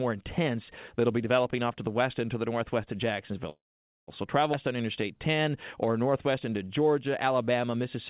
more intense that'll be developing off to the west and to the northwest of Jacksonville. So travel west on Interstate 10 or northwest into Georgia, Alabama, Mississippi,